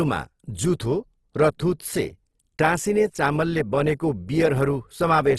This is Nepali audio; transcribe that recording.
जुथो र थुत्से, टाँसिने चामलले बनेको बियरहरू समावेश